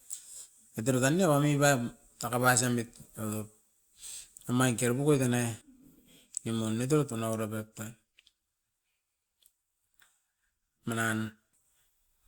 edara tan ne owa niupat kakapais amit. Eva top, amai kero pukua tanai emion ni tot onaura boit tan, manan